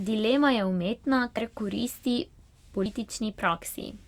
Dilema je umetna, ker koristi politični praksi.